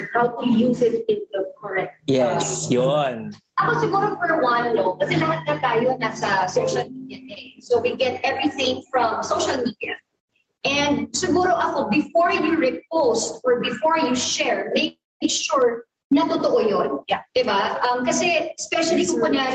how to use it in Yes, uh, yun. Ako siguro for one, no? Kasi lahat na tayo nasa social media. Eh. So we get everything from social media. And siguro ako, before you repost or before you share, make sure na totoo yun. Yeah. Diba? Um, kasi especially kung kunyari,